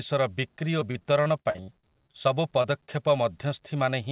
ଜନିଷର ବିକ୍ରି ଓ ବିତରଣ ପାଇଁ ସବୁ ପଦକ୍ଷେପ ମଧ୍ୟସ୍ଥିମାନେ